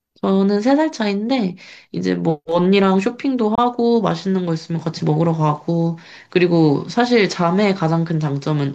저는 세 살 차인데, 이제 뭐 언니랑 쇼핑도 하고, 맛있는 거 있으면 같이 먹으러 가고, 그리고 사실 자매의 가장 큰 장점은